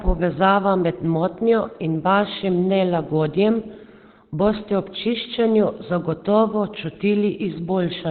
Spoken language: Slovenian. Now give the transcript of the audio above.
povezava med motnjo in vašim nelagodjem, boste ob čiščenju zagotovo čutili izboljšanje.